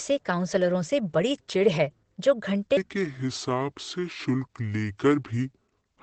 ऐसे काउंसलरों से बड़ी चिढ़ है जो घंटे के हिसाब से शुल्क लेकर भी